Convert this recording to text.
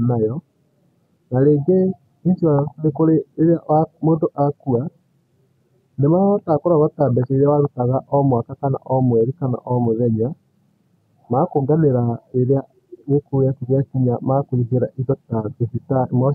nayo. Narĩngĩ insurance nĩkũrĩ rĩrĩa mũndũ akua. nĩmahotaga kũrogota mbeca iria warutaga o mwaka kana o mweri kana o mũthenya, magũkũnganĩra rĩrĩa gĩkuũ giaku gĩakinya magakũrutĩra indo ta